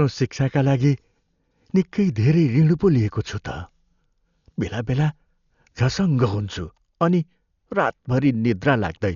शिक्षाका लागि निक्कै धेरै ऋण पो लिएको छु त। बेलाबेला झसङ्ग हुन्छु अनि रातभरि निद्रा लाग्दैन।